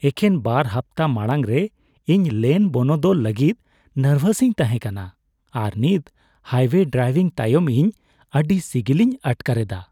ᱮᱠᱷᱮᱱ ᱵᱟᱨ ᱦᱟᱯᱛᱟ ᱢᱟᱲᱟᱝᱨᱮ, ᱤᱧ ᱞᱮᱱ ᱵᱚᱱᱚᱫᱚᱞ ᱞᱟᱹᱜᱤᱫ ᱱᱟᱨᱵᱷᱟᱥᱤᱧ ᱛᱟᱦᱮᱸ ᱠᱟᱱᱟ, ᱟᱨ ᱱᱤᱛ ᱦᱟᱭᱳᱭᱮ ᱰᱨᱟᱝᱵᱷᱤᱝ ᱛᱟᱭᱚᱢ ᱤᱧ ᱟᱹᱰᱤ ᱥᱤᱜᱤᱞᱤᱧ ᱟᱴᱠᱟᱨ ᱮᱫᱟ ᱾